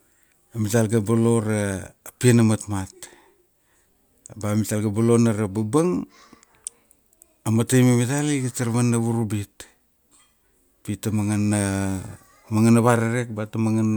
amital ga bolo ra, a pia na matmat. Ba mital ga bolo na ra babang, a matai mamital iga tar vana vurbit. Pi ta mangana varerek ba ta mangana,